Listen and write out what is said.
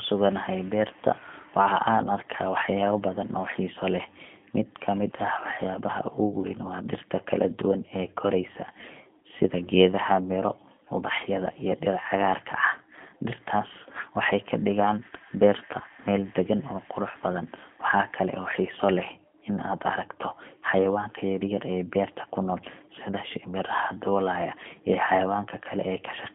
suganahay beerta, waxa aan arkaa waxyaabo badan oo xiiso leh. Mid ka mid ah waxyaabaha ugu weyn waa dhirta kala duwan ee koraysa, sida geedaha midho, ubaxyada, iyo dhir cagaarka leh. Dhirtaas waxay ka dhigaan beerta meel deggan oo qurux badan. Waxa kale oo xiiso leh in aad aragto xayawaanka yaryar ee beerta ku nool, sida shimbiraha duulaya, iyo xayawaanka kale ee ka